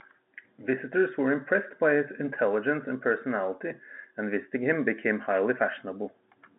Visitors were impressed by his intelligence and personality, and visiting him became highly fashionable.